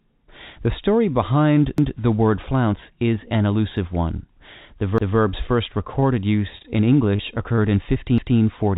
The story behind the word flounce is an elusive one. The verb's first recorded use in English occurred in 1542,